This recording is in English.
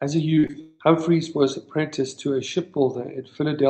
As a youth, Humphreys was apprenticed to a shipbuilder in Philadelphia,